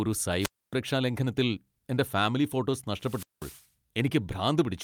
ഒരു സൈബർ സുരക്ഷാ ലംഘനത്തിൽ എന്റെ ഫാമിലി ഫോട്ടോസ് എനിക്ക് ഭ്രാന്ത് പിടിച്ചു.